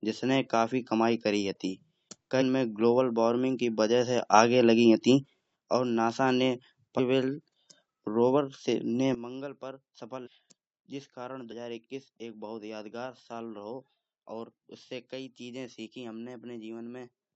जिसने काफी कमाई करी हती कई में ग्लोबल वार्मिंग की वजह से आग लगी हती। और नासा ने रोवर्स ने मंगल पर सफल जिस कारण दो हजार इक्कीस एक बहोत यादगार साल रहो और उससे कई चीजें सिखी हमने अपने जीवन में।